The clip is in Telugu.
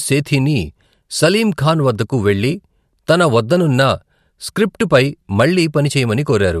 సేథీని సలీం ఖాన్ వద్దకు వెళ్లి తన వద్దనున్న స్క్రిప్ట్పై మళ్లీ పని చేయమని కోరారు.